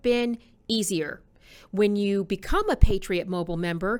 been easier. When you become a Patriot Mobile member,